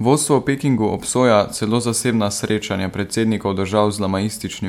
Vodstvo v Pekingu obsoja celo zasebna srečanja predsednikov držav z lamaističnim